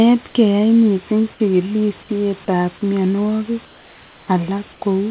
keyae mising en chigilisietab mionwagik alak kou